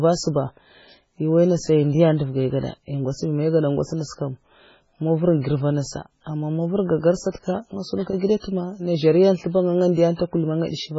sa ba è n'woy nasa ndèiya ndèv ga è gada èi ngwots bi mai gada ngwots nasa kam mavar è n'girva nasa amma mavarh gagar sat kanga sunk gèd ntèmiya nigeria zlèmba nga. nga ndiya ntè kullum anga ndish